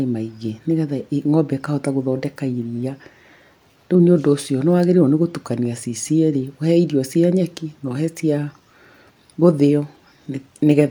maingi nĩgetha ng'ombe ĩkahota gũthondeka iriia. Rĩũ nĩũndũ ũcio nĩwagĩrĩire gũtukani ciĩ cierĩ ũhe irio cia nyeki, na ũhe cia gũthĩo nĩgetha